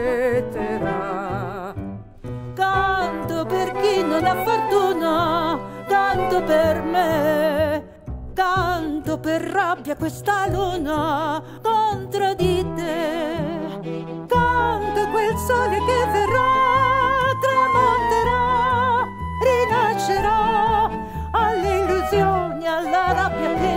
ripeterà. Canto per chi non ha fortuna, canto per me tanto per rabbia questa luna contraddite di Canta quel sole che verrà tra